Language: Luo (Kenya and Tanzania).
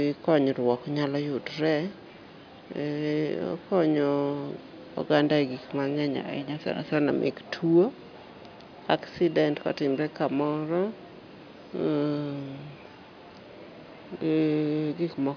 konyruok nyalo yudre. Ee okonyo oganda e gik mang'eny ahinya sana sana mek tuo, accident kotimre kamoro, uh ee gi gik moko